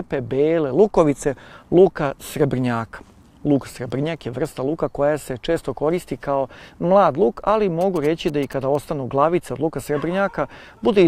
bele lukovice, luka srebrnjaka. Luk srebrnjak je vrsta luka koja se često koristi kao mlad luk, ali mogu reći da i kada ostanu glavice od luka srebrnjaka bude